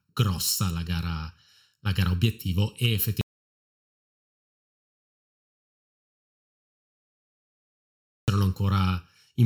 grossa, la gara, la gara obiettivo e effettivamente c'erano ancora in